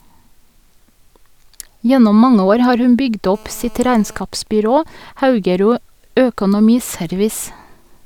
Gjennom mange år har hun bygd opp sitt regnskapsbyrå Haugerud Økonomiservice.